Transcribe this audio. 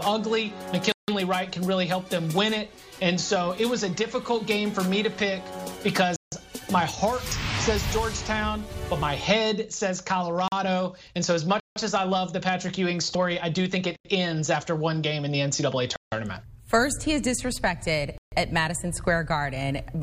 ugly. McKinley Wright can really help them win it. And so it was a difficult game for me to pick because my heart says Georgetown, but my head says Colorado. And so, as much as I love the Patrick Ewing story, I do think it ends after one game in the NCAA tournament. First, he is disrespected at Madison Square Garden, but